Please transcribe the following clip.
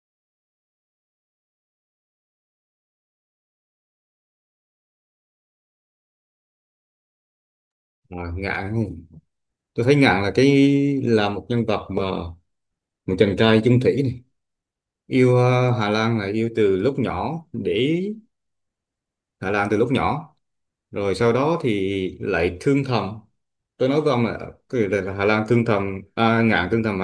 à, Ngạn tôi thấy Ngạn là cái là một nhân vật mà một chàng trai chung thủy này yêu ờ, Hà Lan là yêu từ lúc nhỏ để ý Hà Lan từ lúc nhỏ rồi sau đó thì lại thương thầm tôi nói với ông là, cái là là Hà Lan thương thầm à, Ngạn thương thầm Hà